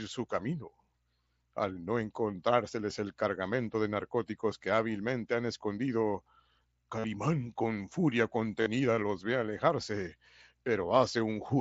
su camino. Al no encontrárseles el cargamento de narcóticos que hábilmente han escondido, Calimán con furia contenida los ve alejarse, pero hace un